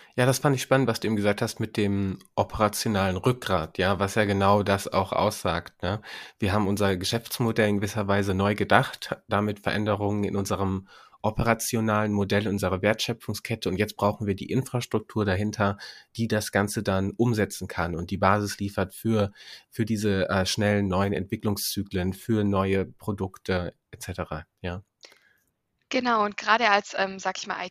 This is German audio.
Ja, das fand ich spannend, was du eben gesagt hast mit dem operationalen Rückgrat, ja, was ja genau das auch aussagt. Ne? Wir haben unser Geschäftsmodell in gewisser Weise neu gedacht, damit Veränderungen in unserem operationalen Modell unserer Wertschöpfungskette und jetzt brauchen wir die Infrastruktur dahinter, die das Ganze dann umsetzen kann und die Basis liefert für, für diese äh, schnellen neuen Entwicklungszyklen, für neue Produkte etc. Ja. Genau, und gerade als, ähm, sag ich mal,